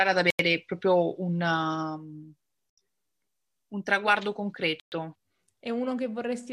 ad avere proprio una, mm, un traguardo concreto. E uno che vorresti